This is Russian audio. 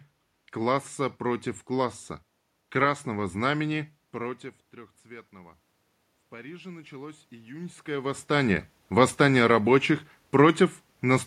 класса против класса, красного знамени против трехцветного. В Париже началось июньское восстание, восстание рабочих против